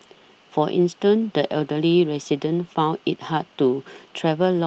for instance the elderly residents found it hard to travel long